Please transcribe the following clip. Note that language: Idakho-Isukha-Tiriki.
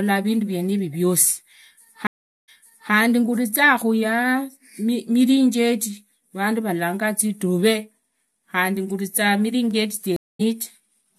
khola vindu vienevi viosi, khandi ngurizakhu ya mirinyedi vandu valangaa ziduvee, khandi nguriza mirijendi zienizi